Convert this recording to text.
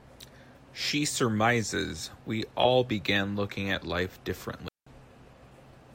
She surmises, We all began looking at life differently.